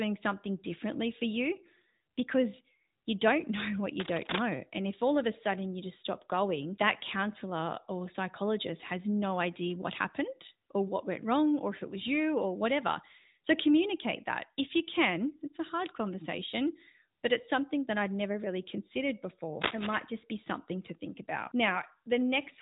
doing something differently for you because you don't know what you don't know. And if all of a sudden you just stop going, that counselor or psychologist has no idea what happened or what went wrong or if it was you or whatever. So communicate that if you can. It's a hard conversation, but it's something that I'd never really considered before. It might just be something to think about. Now, the next